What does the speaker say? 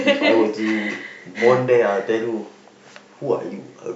I were to born there ah I tell you who are you I don't